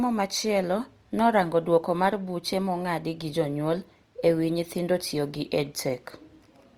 machielo norango duoko mar buche mong'adi gi jonyuol e wi nyithindo tiyo gi EdTech